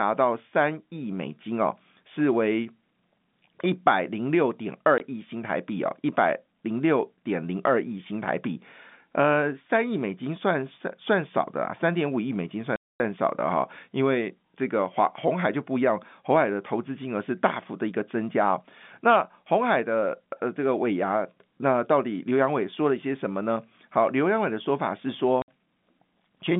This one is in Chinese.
达到三亿美金哦，是为一百零六点二亿新台币哦，一百零六点零二亿新台币。呃，三亿美金算算算少的，啦，三点五亿美金算算少的哈，因为。这个华红海就不一样，红海的投资金额是大幅的一个增加。那红海的呃这个尾牙，那到底刘阳伟说了一些什么呢？好，刘阳伟的说法是说，全